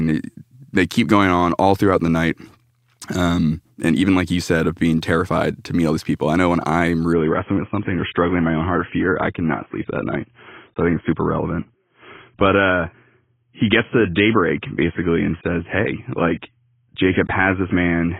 They keep going on all throughout the night. Um, and even like you said, of being terrified to meet all these people. I know when I'm really wrestling with something or struggling in my own heart fear, I cannot sleep that night. So I think it's super relevant. But uh, he gets to daybreak basically and says, Hey, like Jacob has this man